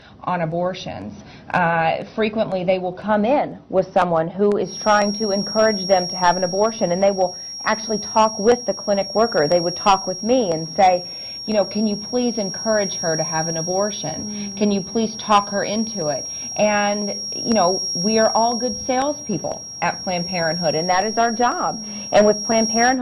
on abortions. Uh, frequently, they will come in with someone who is trying to encourage them to have an abortion, and they will actually talk with the clinic worker. They would talk with me and say, you know, can you please encourage her to have an abortion? Mm. Can you please talk her into it? And, you know, we are all good salespeople at Planned Parenthood, and that is our job. Mm. And with Planned Parenthood